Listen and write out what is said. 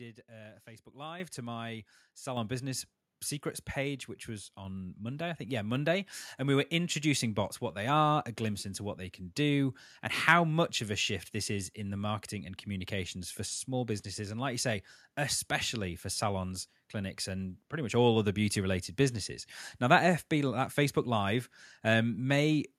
did a uh, Facebook Live to my salon business secrets page, which was on Monday, I think. Yeah, Monday. And we were introducing bots, what they are, a glimpse into what they can do, and how much of a shift this is in the marketing and communications for small businesses. And like you say, especially for salons, clinics, and pretty much all other beauty related businesses. Now, that FB, that Facebook Live um, may